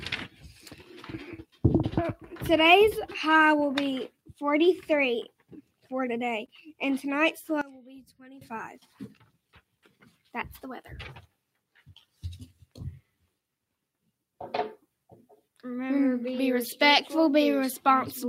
Today's high will be 43 for today, and tonight's low will be 25. That's the weather. Remember, mm, be, be respectful, be responsible,